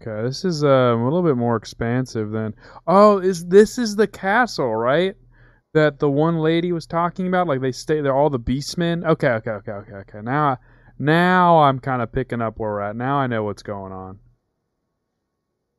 Okay, this is um, a little bit more expansive than. Oh, is this is the castle right? That the one lady was talking about, like they stay there, all the beastmen. Okay, okay, okay, okay, okay. Now, I, now I'm kind of picking up where we're at. Now I know what's going on.